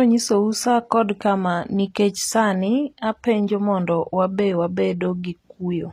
nyisou saa kod kama, nikech sani apenjo mondo WABE WABEDO GI KUYO!"